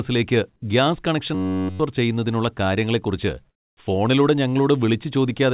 അഡ്രസ്സിലേക്ക് gas connection transfer ചെയ്യുന്നതിനുള്ള കാര്യങ്ങളെക്കുറിച്ച് ഫോണിലൂടെ ഞങ്ങളോട് വിളിച്ചു ചോദിക്കാതെ